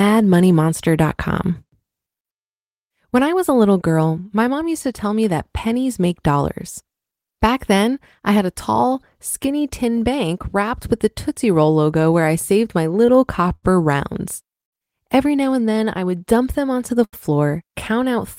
MadMoneyMonster.com. When I was a little girl, my mom used to tell me that pennies make dollars. Back then, I had a tall, skinny tin bank wrapped with the Tootsie Roll logo where I saved my little copper rounds. Every now and then, I would dump them onto the floor, count out